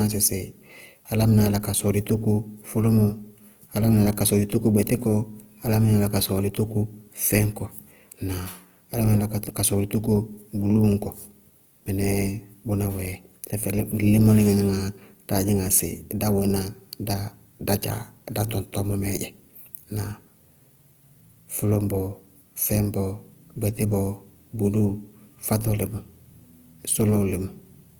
sɩsɩ álámɩnáá yála ka sɔɔlɩ tóko fʋlʋmɔɔ, álámɩnáá yála ka sɔɔlɩ tóko gbɛtíkɔ, álámɩnáá yála ka ka sɔɔlɩ tóko fɛñkɔ. Ŋnáa? Álámɩnáá yála ka sɔɔlɩ tóko bulúu ñkɔ, mɩnɛɛ bʋná wɛɛ dzɛ. Tɛfɛ limɔníŋɛ ŋá ŋaá dáá dzɩñŋá sɩ dá wɛná dá dá dzá dá tɔŋtɔñmɔ mɛɛ dzɛ. Ŋnáa? Fʋlʋñbɔ, fɛñbɔ, gbɛtíbɔ, bulúu, fátɔlímɔ sʋlɔɔlímɔ.